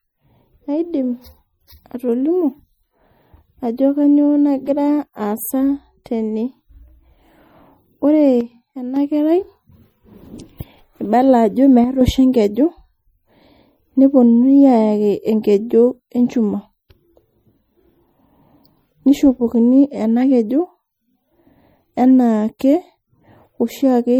Kaidim atolimu ajo kainyoo nagira aasa tene. Ore ena kerai eibala ajo meeta oshi enkeju ,neponunui ayaki enkeju enchuma nishopokini ena keji enaake ,oshiake